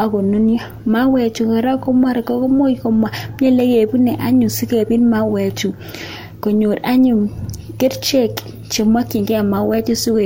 ako nunio. Mauwechuk kora ko mara komami ole kebune sikemuch kepit mauwechu konyor anyun kerichek chemakchinkei mauwechu